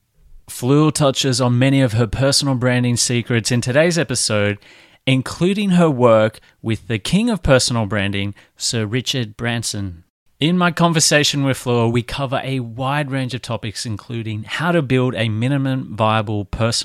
Fleur touches on many of her personal branding secrets in today's episode, including her work with the king of personal branding, Sir Richard Branson. In my conversation with Fleur, we cover a wide range of topics, including how to build a minimum viable personal